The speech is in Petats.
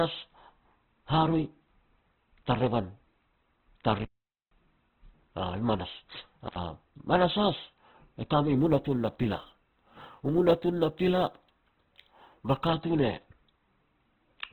haroi tara revan tara I manas has e ka mei u munatun na pila. U munatun na pila, be katun e